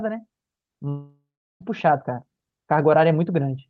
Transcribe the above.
né? puxado, cara. Carga horária é muito grande.